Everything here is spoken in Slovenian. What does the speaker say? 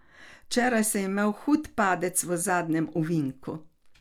Včeraj sem imel hud padec v zadnjem ovinku.